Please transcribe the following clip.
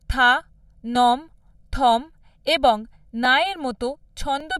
থা, নম, থম এবং না এর মতো ছন্দ